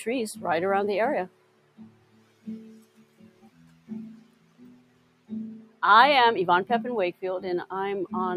trees right around the area. I am Yvonne Pepin Wakefield, and I'm on